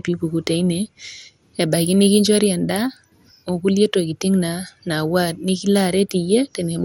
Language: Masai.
piipuku teine ebaiki nikinchori endaa okulie tokiting naa napuo nikilo aret iyie tenebo